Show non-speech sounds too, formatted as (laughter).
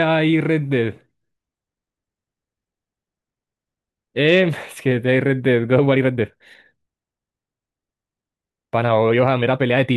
y Red Dead. Eh, (laughs) es que GTA y Red Dead, God of War y Red Dead. Pana, obvio, ja, mera pelea de